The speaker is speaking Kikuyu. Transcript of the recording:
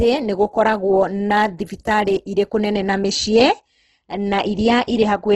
atĩ nĩ gũkoragwo na thibitarĩ irĩ kũnene na mĩciĩ na iri irĩ hakuhĩ